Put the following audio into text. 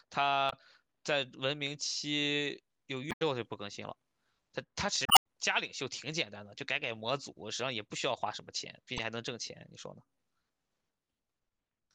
他在文明期有预之后就不更新了。他他实际加领袖挺简单的，就改改模组，实际上也不需要花什么钱，并且还能挣钱，你说呢？